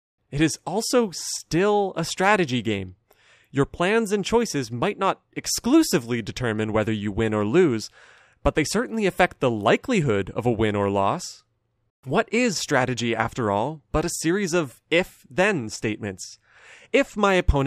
It is also still a strategy game. Your plans and choices might not exclusively determine whether you win or lose, but they certainly affect the likelihood of a win or loss. What is strategy, after all, but a series of if then statements? If my opponent